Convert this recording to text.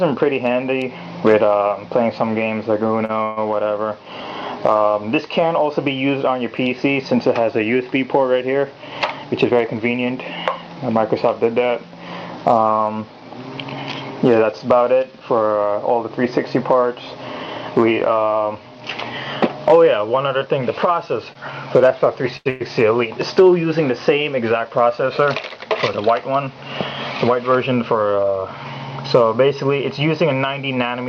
in pretty handy with uh, playing some games like Uno, whatever. Um, this can also be used on your PC since it has a USB port right here, which is very convenient. Uh, Microsoft did that. Um, yeah, that's about it for uh, all the 360 parts. We, uh, oh yeah, one other thing, the processor for the Xbox 360 Elite is still using the same exact processor for the white one, the white version for, uh, so basically it's using a 90 nanometer